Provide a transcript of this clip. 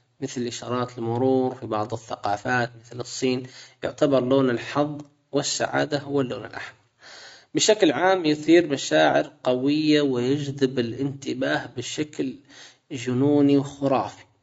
مثل اشارات المرور في بعض الثقافات مثل الصين يعتبر لون الحظ والسعادة هو اللون الأحمر بشكل عام يثير مشاعر قوية ويجذب تباه بشكل جنوني وخرافي